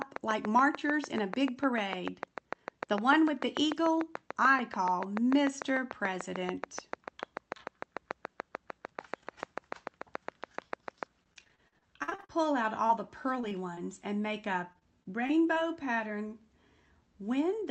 like marchers in a big parade. The one with the eagle I call Mr. President. I pull out all the pearly ones and make a rainbow pattern. When